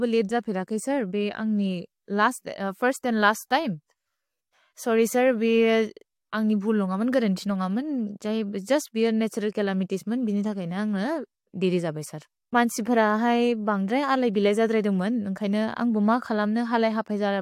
Late ज फिरकै sir, बै अन्ग नि first and last time. Sorry sir, बै अन्ग नि भुलुन्ग मन्, गरन्सिनुन्ग मन्, जै जस् बिअ नतुरल् चलमितिएस् मन्, बिने थकैने अन्ग दिरि ज बै सिर्। मन्सि फर है, बन्ग्द्र है, अलै बिलै ज त्रैदुन्ग् मन्, न्ग्कैन अन्ग् बुम खलम्न हलै हल्फ् हैजर